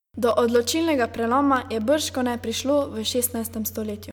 Do odločilnega preloma je bržkone prišlo v šestnajstem stoletju.